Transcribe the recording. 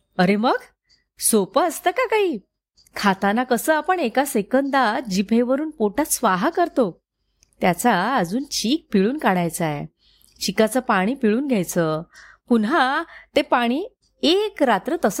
अरे मग सोपं असतं का काही खाताना कसं आपण एका सेकंदात जिभेवरून पोटात स्वाहा करतो त्याचा अजून चीक पिळून काढायचा आहे चिकाचं पाणी पिळून घ्यायचं पुन्हा ते पाणी एक रात्र तसंच